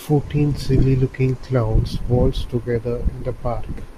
Fourteen silly looking clowns waltzed together in the park